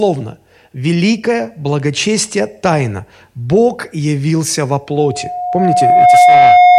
великое благочестие тайна, Бог явился во плоти». Помните эти слова?